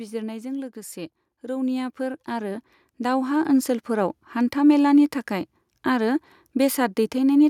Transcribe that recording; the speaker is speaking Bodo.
नायबिजिरनायजों लोगोसे रौनियाफोर आरो दावहा ओनसोलफोराव हान्थामेलानि थाखाय आरो बेसाद दैथायनायनि